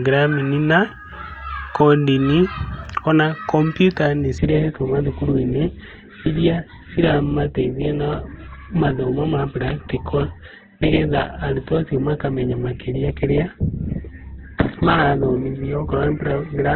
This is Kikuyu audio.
programming na coding. Ona kompiuta nĩ cirehetwo mathukuru-inĩ iria ciramateithia na mathomo ma practical, nĩ getha arutwo acio makamenya makĩria kĩrĩa marathomithio, okorwo nĩ programming